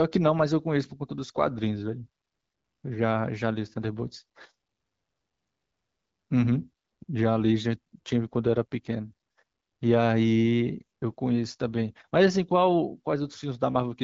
que não, mas eu conheço por conta dos quadrinhos, velho. Eu já, já li os Thunderbolts. Uhum. Já li, já tive quando eu era pequeno. E aí eu conheço também. Mas assim, qual, quais outros filmes da Marvel que